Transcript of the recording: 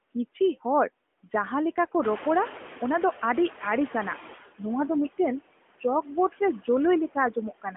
ᱠᱤᱪᱷᱤ ᱦᱚᱲ ᱡᱟᱦᱟᱸ ᱞᱮᱠᱟ ᱠᱚ ᱨᱚᱯᱚᱲᱟ ᱚᱱᱟ ᱫᱚ ᱟᱹᱰᱤ ᱟᱹᱲᱤᱥ ᱟᱱᱟᱜ ; ᱱᱚᱶᱟ ᱫᱚ ᱢᱤᱫᱴᱟᱝ ᱪᱚᱠᱵᱳᱨᱰ ᱨᱮ ᱡᱳᱞᱳᱭ ᱞᱮᱠᱟ ᱟᱸᱡᱚᱢᱚᱜ ᱠᱟᱱᱟ